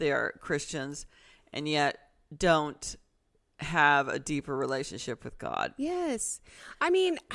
they are Christians and yet don't have a deeper relationship with God. Yes. I mean,